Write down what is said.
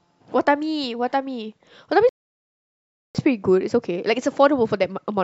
Watami Watami Watami's pretty good it's okay like it's affordable for that amount amount